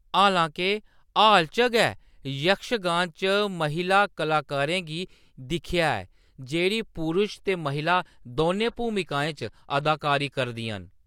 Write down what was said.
हालांके, हाल च गै, यक्षगान च महिला कलाकारें गी दिक्खेआ ऐ, जेह्‌‌ड़ी पुरश ते महिला दौनें भूमिकाएं च अदाकारी करदियां न।